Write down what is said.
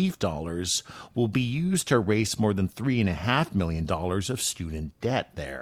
dollars will be used to erase more than $3.5 million of student debt there.